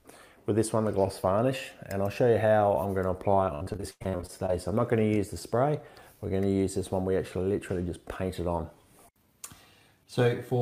with this one, the gloss varnish, and I'll show you how I'm gonna apply it onto this canvas today. So I'm not gonna use the spray, we're gonna use this one we actually literally just painted on. So for